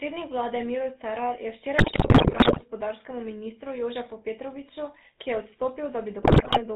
Predsednik vlade Miro Cerar je včeraj stopil v bran gospodarskemu ministru Jožefu Petroviču, ki je odstopil, da bi dokazal